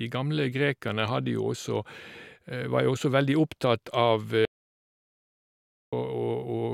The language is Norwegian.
De gamle grekerne hadde jo også var jo også veldig opptatt av og og og